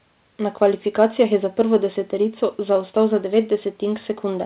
Na kvalifikacijah je za prvo deseterico zaostal za devet desetink sekunde.